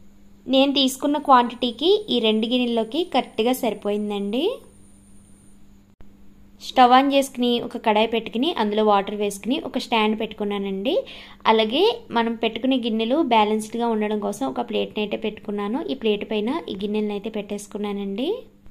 నేను తీసుకున్న క్వాంటిటీకి ఈ రెండు గిన్నెల్లోకి కరెక్ట్గా సరిపోయిందండి స్టవ్ ఆన్ చేసుకుని ఒక కడాయి పెట్టుకుని అందులో వాటర్ వేసుకుని ఒక స్టాండ్ పెట్టుకున్నానండి అలాగే మనం పెట్టుకునే గిన్నెలు బ్యాలెన్స్డ్గా ఉండడం కోసం ఒక ప్లేట్ని అయితే పెట్టుకున్నాను ఈ ప్లేట్ పైన ఈ గిన్నెలను అయితే పెట్టేసుకున్నానండి